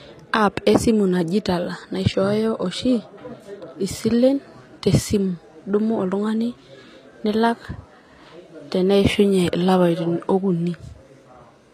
app esimu naji tala ,naishooyo oshi isilen te simu. idumu oltungani nilak teneishunye ilapaitin okuni.